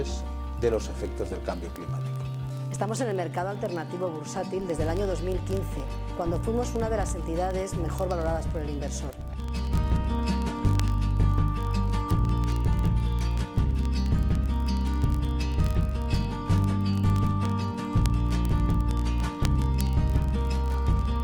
de los efectos del cambio climático. Estamos en el mercado alternativo bursátil desde el año 2015, cuando fuimos una de las entidades mejor valoradas por el inversor.